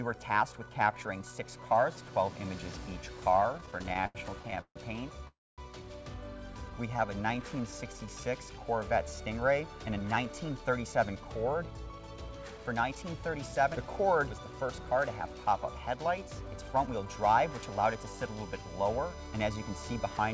were tasked with capturing six cars, 12 images each car for national campaign. We have a 1966 Corvette Stingray and a 1937 Cord for 1937, the Cord was the first car to have pop-up headlights, its front-wheel drive, which allowed it to sit a little bit lower, and as you can see behind me, we have a very